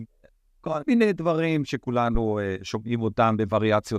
כל מיני דברים שכולנו שומעים אותם בווריאציות